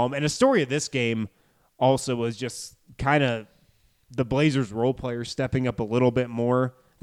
And a story of this game also was just kind of the Blazers role players stepping up a little bit more